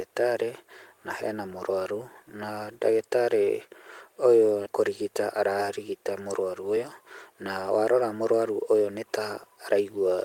ndagĩtarĩ na hena mũrũaru, na ndagĩtarĩ ũyũ kũrigita ararigita mũrwaru ũyũ. Na warora mũrwaru ũyũ nĩ ta araigua